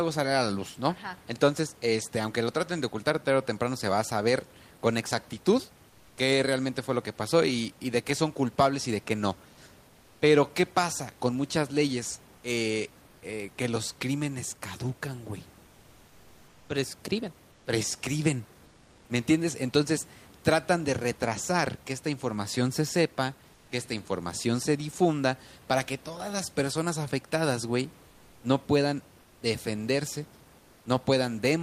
luego sale a la luz, ¿no? Ajá. Entonces, este, aunque lo traten de ocultar, pero o temprano se va a saber con exactitud qué realmente fue lo que pasó y, de qué son culpables y de qué no. Pero, ¿qué pasa con muchas leyes eh, eh, que los crímenes caducan, güey? Prescriben. Prescriben. ¿Me entiendes? Entonces, tratan de retrasar que esta información se sepa que esta información se difunda para que todas las personas afectadas, güey, no puedan defenderse, no puedan